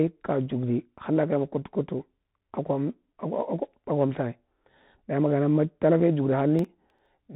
ye kaya mwa aka- aka mltha. Dalyi makana talaka ye jugdi halni,